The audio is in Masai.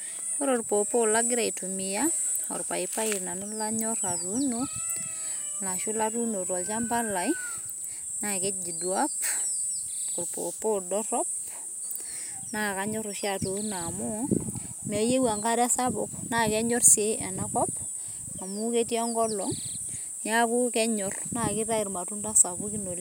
Ore olpawpaw langira aitumia olpaipai nanu lanyorr atuno ashu latuno tolchamba lai na keji duap olpawpaw dorop, na kanyor oshi atuno amu, meyieu enkare sapuk na kenyor si ena kop amu ketii enkolong niaku kenyorr, na kitau imatunda sapukin